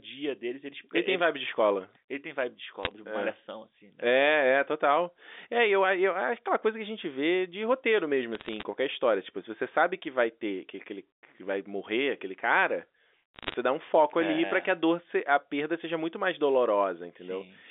dia deles. Eles, ele tem vibe de escola. Ele tem vibe de escola, de é. malhação, é. assim. Né? É, é, total. É, eu, eu, é aquela coisa que a gente vê de roteiro mesmo, assim, qualquer história. Tipo, se você sabe que vai ter, que, que, ele, que vai morrer aquele cara, você dá um foco ali é. para que a dor, se, a perda seja muito mais dolorosa, entendeu? Sim, sim.